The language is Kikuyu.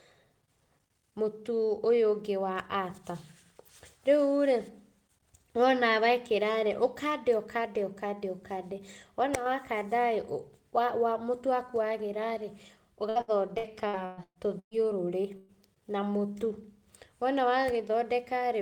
mũtu ũyũ ũngĩ wa ata. Rĩu rĩ, wona wekĩra rĩ, ũkande ũkande ũkande ũkande, wona wakanda ĩ mũtu waku wagĩra rĩ, ũgathondeka tũthiũrũrĩ na mũtu. Wona wagĩthondeka rĩ,